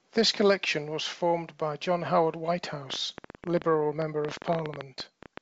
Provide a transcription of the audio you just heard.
This collection was formed by John Howard Whitehouse, Liberal Member of Parliament.